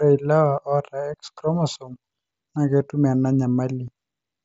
ore ilewa oota x chromosome naa ketum ena nyamali.